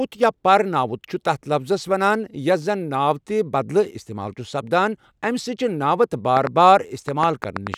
یا پَر ناوُت ، چھ تتھ لفظس ونان یس زن ناوتِہ بدلہٕ اِستِمال چھ سپدان اَمہِ سٟتؠ چھ ناوت بار بار اِستِمال کَرنہٕ